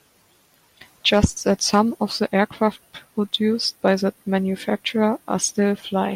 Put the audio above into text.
Just that some of the aircraft produced by that manufacturer are still flying.